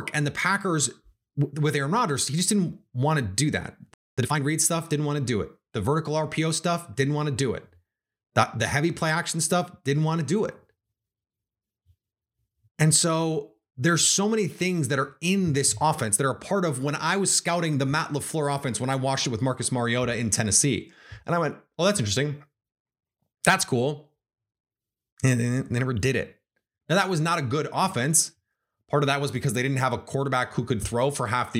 and the Packers with Aaron Rodgers, he just didn't want to do that. The defined read stuff didn't want to do it. The vertical RPO stuff didn't want to do it. The, the heavy play action stuff didn't want to do it. And so there's so many things that are in this offense that are a part of when I was scouting the Matt LaFleur offense when I watched it with Marcus Mariota in Tennessee. And I went, oh, that's interesting. That's cool. And they never did it. Now, that was not a good offense. Part of that was because they didn't have a quarterback who could throw for half the